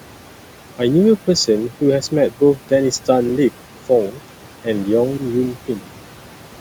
I knew A Person Who has Met Both Dennis Tan Lip Fong and Leong Yoon Pin